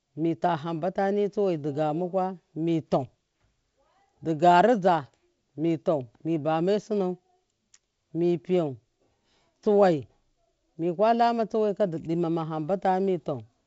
du ɗumamani tsuwai ka mitau